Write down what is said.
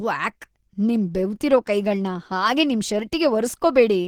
ವ್ಯಾಕ್. ನಿಮ್ ಬೆವ್ತಿರೋ ಕೈಗಳ್ನ ಹಾಗೆ ನಿಮ್ ಷರ್ಟಿಗೆ ಒರೆಸ್ಕೋಬೇಡಿ.